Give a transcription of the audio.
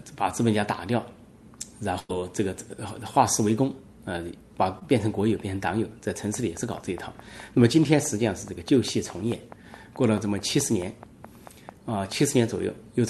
把资本家打掉，然后这个这个化私为公，呃，把变成国有，变成党有，在城市里也是搞这一套。那么今天实际上是这个旧戏重演，过了这么七十年，啊，七十年左右又